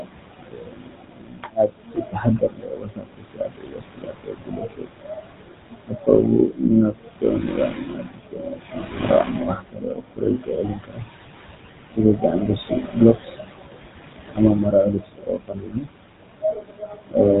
aad si taxaddar leh uga saarto si aad uga fogaato gubasho. Habka ugu nabdoon waa in aad isticmaasho maro ama wax kale oo kulaylka celin kara sida gacan-gashi gloves ama maro culus oo qalalan.